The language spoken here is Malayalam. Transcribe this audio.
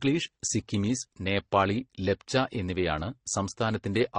ഇംഗ്ലീഷ്, സിക്കിമീസ്, നേപ്പാളി, ലെപ്ച എന്നിവയാണ് സംസ്ഥാനത്തിന്റെ